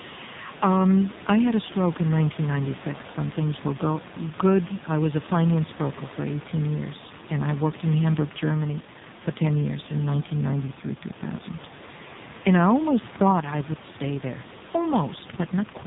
Um, I had a stroke in 1996 when things were go- good. I was a finance broker for 18 years, and I worked in Hamburg, Germany for 10 years in 1990 through 2000. And I almost thought I would stay there. Almost, but not